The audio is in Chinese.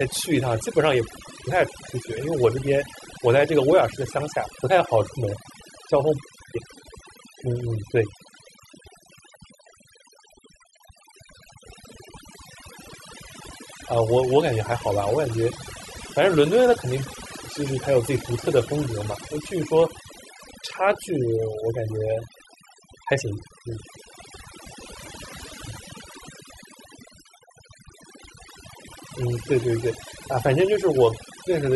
去一趟，基本上也不太出出去，因为我这边我在这个威尔士的乡下，不太好出门，交通不方便。嗯嗯，对啊，我我感觉还好吧，我感觉反正伦敦它肯定就是它有自己独特的风格嘛，那据说差距我感觉还行，嗯。嗯，对对对，啊，反正就是我认识的